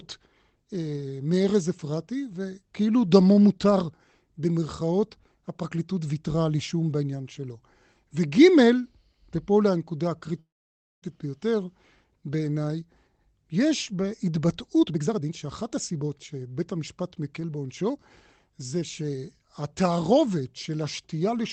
אה, מארז אפרתי, וכאילו דמו מותר. במרכאות, הפרקליטות ויתרה על אישום בעניין שלו. וג', ופה אולי הנקודה הקריטית ביותר בעיניי, יש התבטאות בגזר הדין שאחת הסיבות שבית המשפט מקל בעונשו זה שהתערובת של השתייה